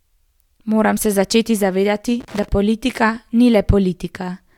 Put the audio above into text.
Moramo se začeti zavedati, da politika ni le politika.